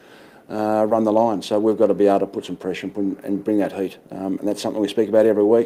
uh, run the line. So we've got to be able to put some pressure and, put, and bring that heat. Um, and that's something we speak about every week,